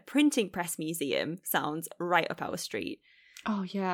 printing press museum sounds right up our street. Oh, yeah.